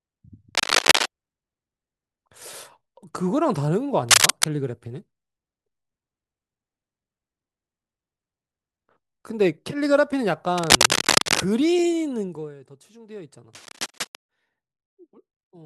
그거랑 다른 거 아닌가? 캘리그라피는? 근데 캘리그라피는 약간 그리는 거에 더 치중되어 있잖아. 우-